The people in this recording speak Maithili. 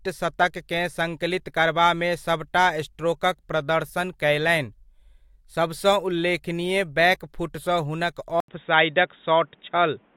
शतककेँ सङ्कलित करबामे सभटा स्ट्रोकक प्रदर्शन कयलनि, सभसँ उल्लेखनीय बैक फुटसँ हुनक ऑफ साइडक शॉट छल।